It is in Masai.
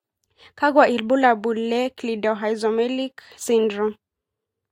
kakwa ibulaul at Cleidorhizomelic syndrome.